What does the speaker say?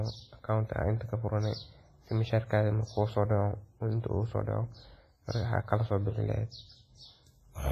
account Aya in kafuurani meshargatha marku kusodacoh Aya kalsobixilaheet .